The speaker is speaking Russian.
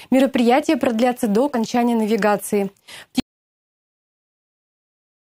Мероприятия продлятся до окончания навигации. В